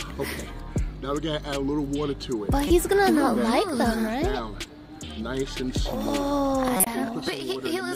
Now we going to add a little water to it. But he's gonna not like them, right? Down. Nice and slow. Oh, but he, was